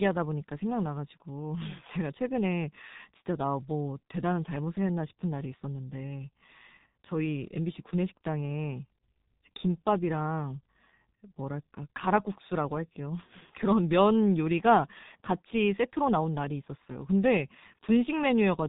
얘기하다 보니까 생각나가지고 제가 최근에 진짜 나 뭐 대단한 잘못을 했나 싶은 날이 있었는데 저희 MBC 구내식당에 김밥이랑 뭐랄까 가락국수라고 할게요. 그런 면 요리가 같이 세트로 나온 날이 있었어요. 근데 분식 메뉴여가지고